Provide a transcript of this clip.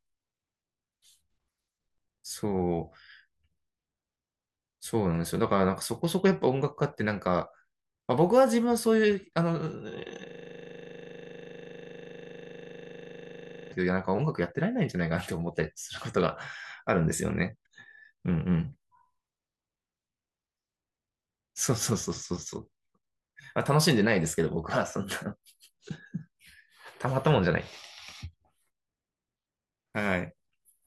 そう、そうなんですよ。だからなんかそこそこやっぱ音楽家ってなんか、まあ、僕は自分はそういう、あの、えと、なんか音楽やってられないんじゃないかなって思ったりすることがあるんですよね。うんうん。そうそうそうそうそう。まあ、楽しんでないですけど、僕はそんな、たまったもんじゃない。はい。